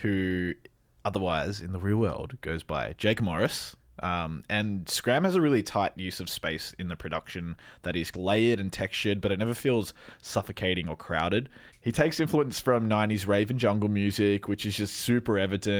who otherwise in the real world goes by Jake Morris. Um, and Scram has a really tight use of space in the production that he's layered and textured, but it never feels suffocating or crowded. He takes influence from '90s rave and jungle music, which is just super evident